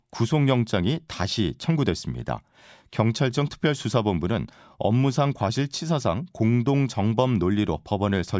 구속영장이 다시 청구됐습니다. 경찰청 특별수사본부는 업무상 과실치사상 공동정범 논리로 법원을